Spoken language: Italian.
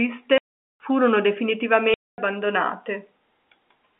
furono definitivamente abbandonate.